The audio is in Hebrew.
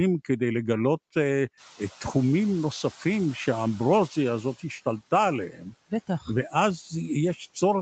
כדי לגלות אה, אה, תחומים נוספים שהאמברוזיה הזאת השתלטה עליהם. בטח. ואז יש צורך